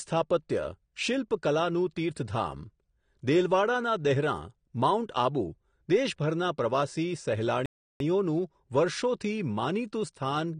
સ્થાપત્ય, શિલ્પ કલાનું તિર્થધામઃ, દેલવાડાના દહેરાં, માઉન્ટ આબુ, દેશભરના પ્રવાસી, સહેલાણીઓનું, વર્ષોથી, માનીતું સ્થાન,